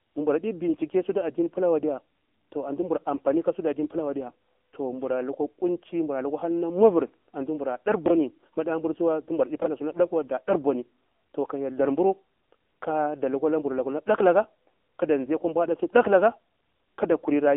Mu mburɗi bincike sutu addini pila wa diya antu mbur ampani ka sutu addini adi pulawa diya toh mbura luka kunci mburu lukwa hal na mauvir antu mbura dar boni antu maɗa mbur a dhar boni tu tsuwa mburɗi palada muna dakuwa mbura ɗhar boni ka hyel tharburu kada lukwa labur laku na ɗakulaka kada mzi akwa bwaɗa ɗaklaka kada kuri rayuwa